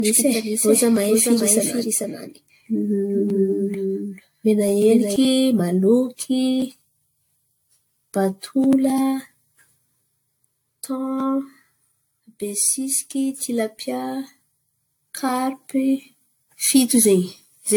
akendriky hitanisa e, aviô za mahay firy isa-nany: menaheliky, maloky, batôla, ton, besisiky, tilapia, Karipy. Fito zen̈y, ze